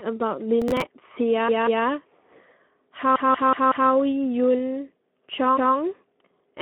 about Lynnette Seah Howe Yoon Chong